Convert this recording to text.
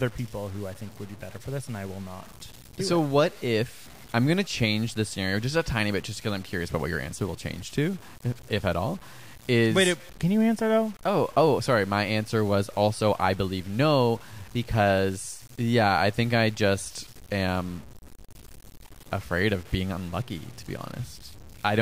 people who i think would be better for this and i will not so it. what if I'm going to change the scenario just a tiny bit just because I'm curious about what your answer will change to, if, if at all. Is Wait, can you answer though? Oh, oh, sorry. My answer was also I believe no because yeah, I think I just am afraid of being unlucky to be honest. I